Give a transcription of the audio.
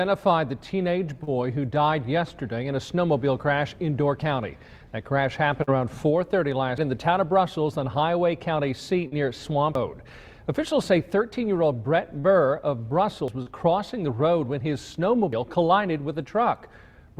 identified the teenage boy who died yesterday in a snowmobile crash in Door County. That crash happened around 4.30 last in the town of Brussels on Highway County Seat near Swamp Road. Officials say 13-year-old Brett Burr of Brussels was crossing the road when his snowmobile collided with a truck.